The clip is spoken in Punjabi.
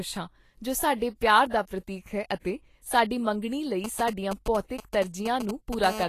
ਖੁਸ਼ ਹਾਂ ਜੋ ਸਾਡੇ ਪਿਆਰ ਦਾ ਪ੍ਰਤੀਕ ਹੈ ਅਤੇ ਸਾਡੀ ਮੰਗਣੀ ਲਈ ਸਾਡੀਆਂ ਭੌਤਿਕ ਤਰਜੀਹਾਂ ਨੂੰ ਪੂਰਾ